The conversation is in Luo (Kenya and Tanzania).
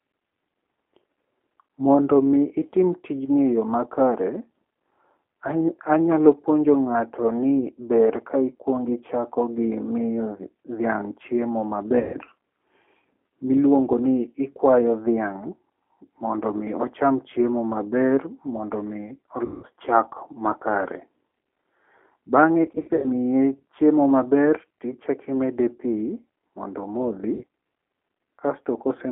Mondo omi itim tijni e yo makare, anyalo puonjo ng'ato ni ber ka ikwongi ichako gi miyo dhiang' chiemo maber miluongo ni ikwayo dhiang' mondo omi ocham chiemo maber mondo omi olos chak makare. Bang'e kisemiye chiemo maber, tichako imede pi mondo omodhi kasto